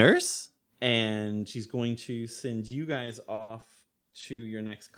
nurse, and she's going to send you guys off to your next